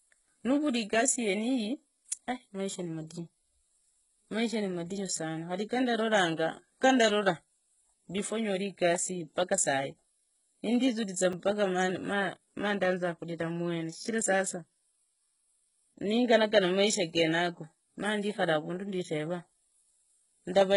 nuvura igasi yeniyi ai maisha nanadinyu. Maisha namadinyu sana, gandaranga before nyure iyasi iyi mpaka sai, nindiziruza mpaka mandanza kurira avundu nditera ndava